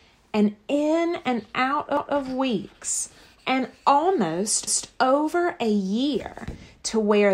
and in and out of weeks and almost over a year to where